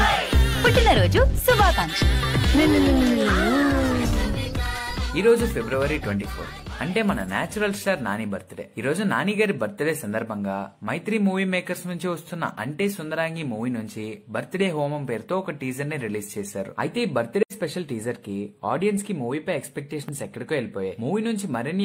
పుట్టినరోజు శుభాకాంక్ష ఈరోజు ఫిబ్రవరి twenty four అంటే మన న్యాచురల్ స్టార్ నాని బర్త్డే ఈరోజు నాని గారి బర్త్డే సందర్భంగా మైత్రి మూవీ మేకర్స్ నుంచి వస్తున్న అంటే సుందరాంగి మూవీ నుంచి బర్త్డే హోమం పేరుతో ఒక టీజర్ ని రిలీజ్ చేశారు అయితే ఈ బర్త్డే స్పెషల్ టీజర్ కి ఆడియన్స్ కి మూవీపై ఎక్స్పెక్టేషన్స్ ఎక్కడికో వెళ్ళిపోయాయి మూవీ నుంచి మరిన్ని